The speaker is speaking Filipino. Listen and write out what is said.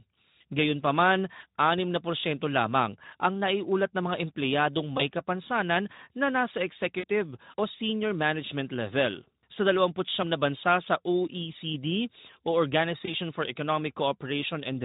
Gayunpaman, 6% lamang ang naiulat ng mga empleyadong may kapansanan na nasa executive o senior management level sa 29 na bansa sa OECD o Organization for Economic Cooperation and